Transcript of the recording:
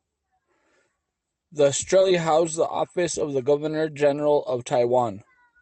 The structure housed the Office of the Governor-General of Taiwan.